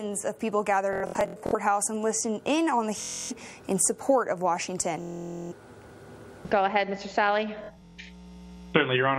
of people gathered outside the courthouse and listened in on the hearing in support of Washington. Go ahead, Mr. Sali. Certainly, Your Honor,